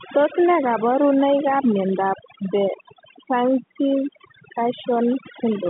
Tos ne kaborunoikab miondop de sanctis cacchione syndrome?